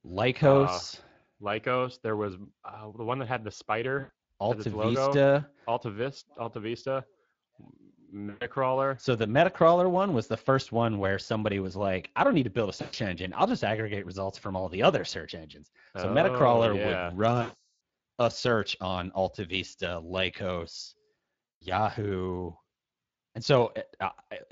Lycos. Uh, Lycos. There was uh, the one that had the spider. Alta Vista. Alta Vista. Alta Vista. Metacrawler. So the Metacrawler one was the first one where somebody was like, I don't need to build a search engine. I'll just aggregate results from all the other search engines. So oh, Metacrawler yeah. would run a search on Alta Vista, Lycos, Yahoo. And so uh, uh, uh,